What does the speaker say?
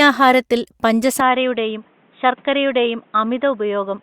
നിത്യാഹാരത്തിൽ പഞ്ചസാരയുടെയും ശർക്കരയുടെയും അമിത ഉപയോഗം